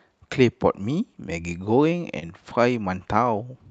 Clay Pot Mee Maggi Goreng and Fried Mantou